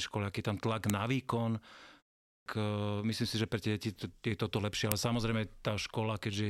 školách, aký tam tlak na výkon, tak uh, myslím si, že pre tie deti je toto lepšie. Ale samozrejme tá škola, keďže je